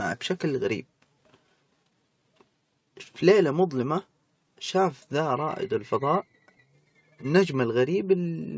بشكل غريب، في ليلة مظلمة، شاف ذا رائد الفضاء النجم الغريب اللي